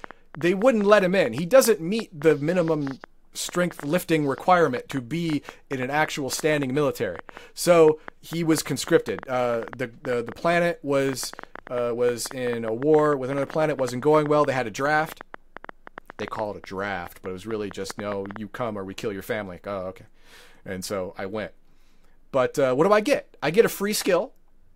they wouldn't let him in. He doesn't meet the minimum strength lifting requirement to be in an actual standing military. So he was conscripted. Uh, the, the the planet was uh, was in a war with another planet. wasn't going well. They had a draft. They call it a draft, but it was really just no, you come or we kill your family. Like, oh, okay. And so I went. But uh, what do I get? I get a free skill,